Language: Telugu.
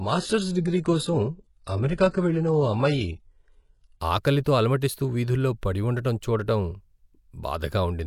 మాస్టర్స్ డిగ్రీ కోసం అమెరికాకు వెళ్లిన ఓ అమ్మాయి ఆకలితో అలమటిస్తూ వీధుల్లో పడి ఉండడం చూడడం బాధగా ఉండింది.